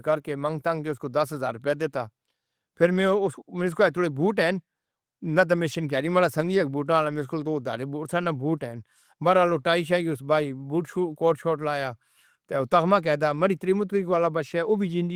کر کے منگ تانگ اُس نوں دس ہزار روپے دیندا۔ پھر میں اُس دے بوٹ ہنڈ نہ تاں مشن دا بھوٹا والا مشکل بوہت سارے بوٹ ہن۔ میرا لٹا بھائی بوٹ کوٹ شوٹ لیایا۔ تے جد تک میں آکھدا میری تری مورتی والا بچہ وی زندہ